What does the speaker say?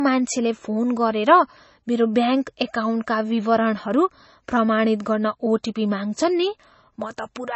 मान्छेले फोन गरेर मेरो ब्याङ्क एकाउन्टका विवरणहरू प्रमाणित गर्न ओटिपी माग्छन् नि, म त पुरा